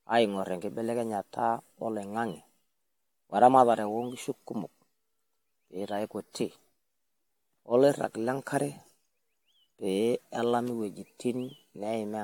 aing'or enkibelekenyata oloing'ang'e o eramatare oo nkishu kumok, peitai kutii, oloirag le nkare, pee elami wuejitin naimia